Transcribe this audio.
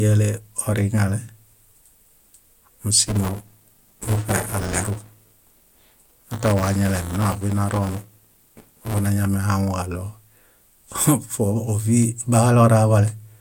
oriŋale músimo muṗe aleru mata wañale nna ovinaromi vonañamehaŋuġaɭo óvi bahale oraḃale.